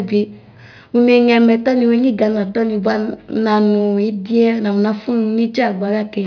uneye ɛmɛtɔni wenye ganatɔxi bʋa nanʋ idiɛ nanƒʋnʋ nidzagba gake